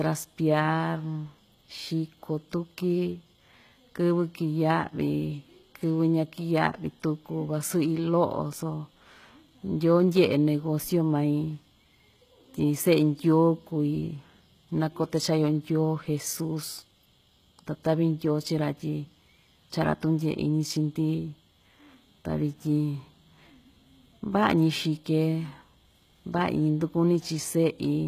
traspear xiko tuki, kɨvɨ kiyaꞌavi, kɨvɨ ña‑kiyaꞌavi tuku vasu iin loꞌo so ndyoo ndyeꞌe negocio main tyi seꞌe ndyoo kui nakote cha iyo ndyoo jesus ta taꞌvi ndyoo chii‑ra tyi chaꞌa‑ra tuꞌun ndyee iñi chii‑ndi ta vityin vaꞌa‑ñi xike vaꞌa‑ñi ndukuni chii seꞌi.